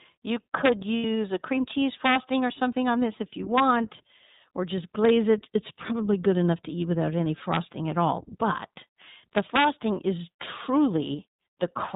You could use a cream cheese frosting or something on this if you want, or just glaze it. It's probably good enough to eat without any frosting at all. But the frosting is truly the